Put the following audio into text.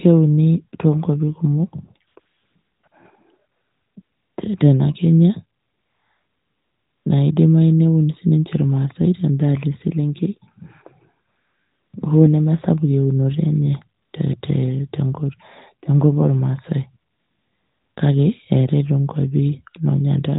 keuni tonkuapi kumok te tena kenya naidimai neun sininche ilmaasae tenda alo eselenkei hoo nemesapuk eunoto enye te te tenkop ormaasae kake eetae tonkuapi inoo nyandarua